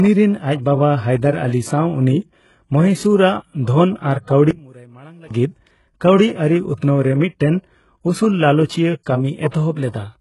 ᱩᱱᱤᱨᱮᱱ ᱟᱡ ᱵᱟᱵᱟ ᱦᱟᱭᱫᱟᱨ ᱟᱞᱤ ᱥᱟᱣ ᱩᱱᱤ ᱢᱚᱦᱤᱥᱩᱨ ᱟᱜ ᱰᱷᱚᱱ ᱟᱨ ᱠᱟᱹᱣᱰᱤ ᱢᱩᱨᱟᱭ ᱢᱟᱲᱟᱝ ᱞᱟᱹᱜᱤᱫ ᱠᱟᱣᱰᱤ ᱟᱹᱨᱤ ᱩᱛᱱᱟᱣᱨᱮ ᱢᱤᱫᱴᱮᱱ ᱩᱥᱩᱞᱞᱟᱞᱪᱤᱭᱟ ᱠᱟᱹᱢᱤ ᱮᱛᱦᱚᱵ ᱞᱮᱫᱟ᱾